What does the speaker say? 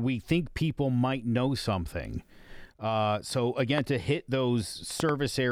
we think people might know something uh, so again, to hit those service